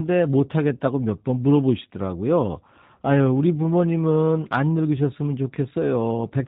건데 못하겠다고 몇 번 물어보시더라고요. 아유, 우리 부모님은 안 늙으셨으면 좋겠어요.